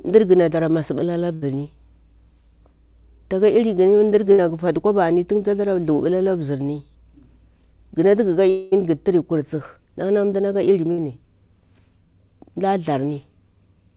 mdar gina ta masɓula ala mzirni taka ilimi tun mdar gina takra thuɓula ala mzirni ginatu gaka ni gar turi kurtsik nan na mda naka ilimini mda tharni